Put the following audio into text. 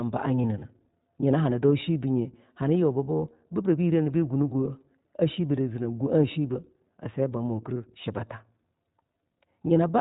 a nyine neh. a dau shibinye hani yubu bu bir bi yire yamna bigunigoh. a shi bidi zi nab gu a shibe a seh ba mokir shibata